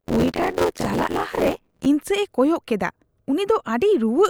Waiter ᱫᱚ ᱪᱟᱞᱟᱜ ᱞᱟᱦᱟᱨᱮ ᱤᱧ ᱥᱮᱡᱼᱮ ᱠᱚᱭᱚᱜ ᱠᱮᱰᱟ ᱾ ᱩᱱᱤ ᱫᱚ ᱟᱹᱰᱤᱭ ᱨᱩᱣᱟᱹᱜ